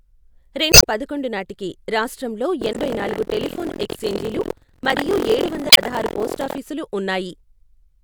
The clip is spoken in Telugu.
పదకొండు నాటికి రాష్ట్రంలో ఎనభై నాలుగు టెలిఫోన్ ఎక్స్ఛేంజీలు మరియు ఏడు వందల పదహారు పోస్టాఫీసులు ఉన్నాయి.